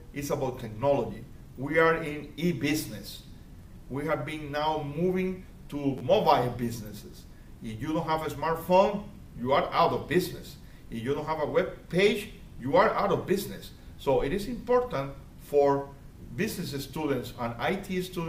is about technology. We are in e-business. We have been now moving to mobile businesses. If you don't have a smartphone, you are out of business. If you don't have a web page, you are out of business. So it is important for business students and IT students